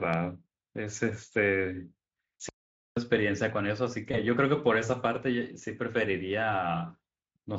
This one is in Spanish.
verdad. Es este, sí experiencia con eso, así que yo creo que por esa parte ye- sí preferiría, no